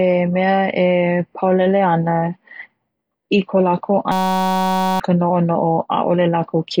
mea e paulele ana i ko lākou ka noʻonoʻo ʻaʻole lākou